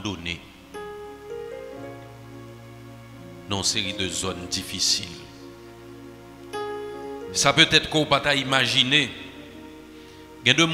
abandonné dans une série de zones difficiles. Ça peut être qu'on ne peut pas imaginer. Il y a des